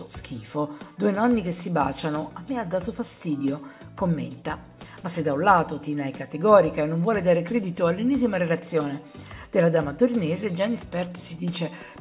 schifo, due nonni che si baciano, a me ha dato fastidio, commenta. Ma se da un lato Tina è categorica, categorica e non vuole dare credito all'ennesima relazione della dama torinese, Janis Pert si dice